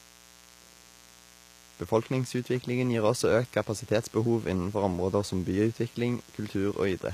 Befolkningsutviklingen gir også økt kapasitetsbehov innenfor områder som byutvikling, kultur og idrett.